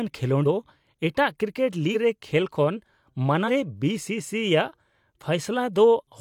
ᱠᱷᱮᱞᱚᱱᱰᱤᱭᱟᱹ ᱫᱚ ᱮᱴᱟᱜ cricket league ᱨᱮ ᱠᱷᱮᱞ ᱠᱷᱚᱱ ᱢᱟᱱᱟᱨᱮ ᱵᱤᱥᱤᱥᱤ (BCCI's) ᱟᱜ ᱯᱷᱟᱭᱥᱟᱞᱟ ᱫᱚ